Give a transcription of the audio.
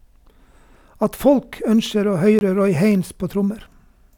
- At folk ønskjer å høyre Roy Haynes på trommer.